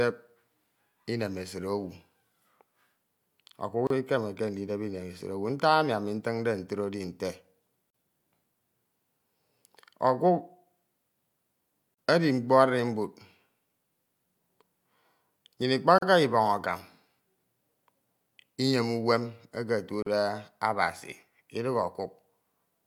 inemesid owu, owu ikemeke ndidep inemesid owu, ntak emi ami ntinde ntra edi nte, ọkuk edi mkpo araibud. Nnyan ikpakq ibọñ akam iyem uwem etude abasi idighe ọkuk.